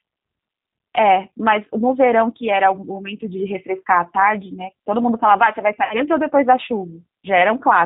É, mas no verão, que era o momento de refrescar à tarde, né? Todo mundo falava, "Ah, você vai sair antes ou depois da chuva? Já era um